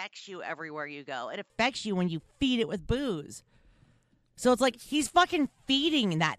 you everywhere you go. It affects you when you feed it with booze. So it's like he's fucking feeding that